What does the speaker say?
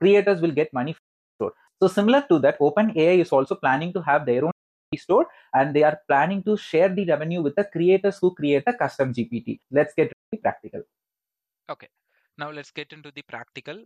Creators will get money Store. So similar to that, OpenAI is also planning to have their own store and they are planning to share the revenue with the creators who create the custom GPT. Let's get the practical. Okay. Now let's get into the practical.